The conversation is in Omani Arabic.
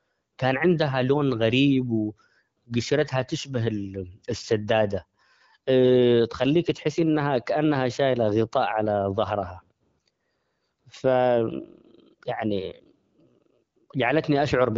كان عندها لون غريب ،وقشرتها تشبه -ال- السدادة تخليك تحس إنها كأنها شايلة غطاء على ظهرها ف يعني جعلتني أشعر